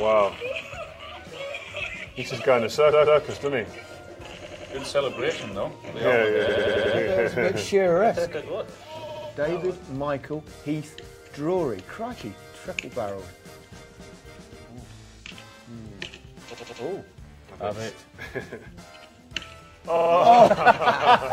Wow. This is going to circus, doesn't he? Good celebration, though. Yeah, yeah, yeah, yeah. David, Michael, Heath, Drury. Crikey, triple barrelled. Mm. Oh, have it. oh!